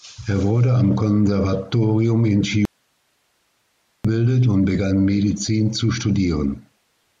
Er wurde am Konservatorium in ausgebildet und begann Medizin zu studieren.